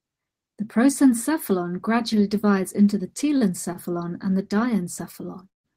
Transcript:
The prosencephlon gradually divides into the telencephalon and the diencephalon.